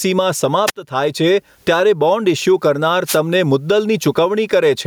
સમાપ્ત થાય છે, ત્યારે બોન્ડ ઇશ્યૂ કરનાર તમને મુદ્દલની ચૂકવણી કરે